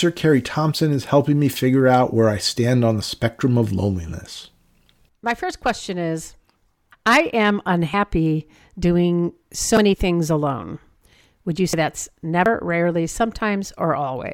Carrie Thompson, is helping me figure out where I stand on the spectrum of loneliness. My first question is I am unhappy doing so many things alone. Would you say that's never, rarely, sometimes, or always?